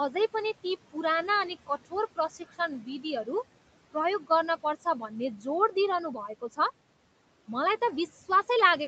अझै पनि ती पुराना अनि कठोर प्रशिक्षण विधिहरू प्रयोग गर्नपर्छ भन्ने जोड दिइरहनुभएको छ! मलाई त विश्वासै लागेको